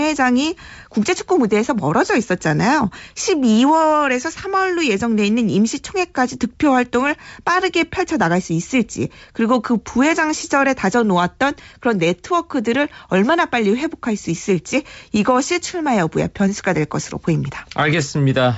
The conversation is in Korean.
회장이 국제축구 무대에서 멀어져 있었잖아요. 12월에서 3월로 예정돼 있는 임시총회까지 득표 활동을 빠르게 펼쳐 나갈 수 있을지 그리고 그 부회장 시절에 다져놓았던 그런 네트워크들을 얼마나 빨리 회복할 수 있을지 이것이 출마 여부의 변수가 될 것으로 보입니다. 알겠습니다.